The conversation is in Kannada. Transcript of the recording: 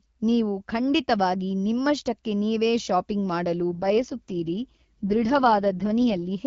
ನೀವು ಖಂಡಿತವಾಗಿ ನಿಮ್ಮಷ್ಟಕ್ಕೆ ನೀವೇ ಶಾಪಿಂಗ್ ಮಾಡಲು ಬಯಸುತ್ತೀರಿ ಧೃಡವಾದ ಧ್ವನಿಯಲ್ಲಿ